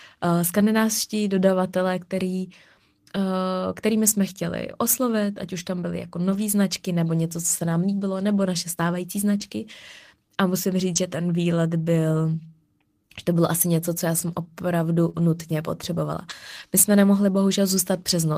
uh, skandinávští dodavatelé, který, uh, kterými jsme chtěli oslovit, ať už tam byly jako nové značky, nebo něco, co se nám líbilo, nebo naše stávající značky. A musím říct, že ten výlet byl to bylo asi něco, co já jsem opravdu nutně potřebovala. My jsme nemohli bohužel zůstat přes noc,